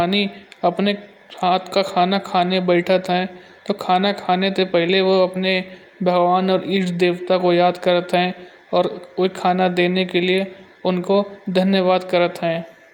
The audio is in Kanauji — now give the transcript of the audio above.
अपने हाथ का खाना खाने बैठत है। तो खाना खाने से पहले वो अपने भगवान और ईष्ट देवता को याद करत है। और खाना देने के लिए उनको धन्यवाद करत है।